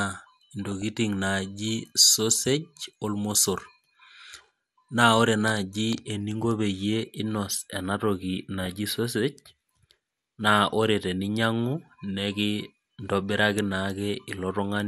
intokiting naji sausage, ormosor. Na ore naji eninko peyie inos enatoki naji sausage, naa ore teninyang'u, nekintobiraki naake ilo tung'ani